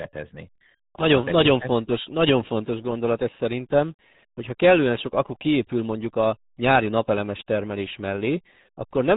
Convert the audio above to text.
méretezni. Nagyon, nagyon, fontos, nagyon fontos gondolat ez szerintem, hogyha kellően sok aku kiépül mondjuk a nyári napelemes termelés mellé, akkor nem